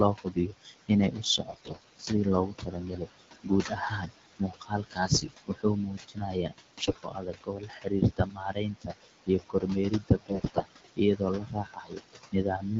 loo hubiyo inay u socoto sidii loogu talagalay. Guud ahaan, muuqaalkaas wuxuu muujinayaa shaqo adag oo la xiriirta maaraynta iyo kormeeridda beerta, iyadoo la raacayo nidaamyo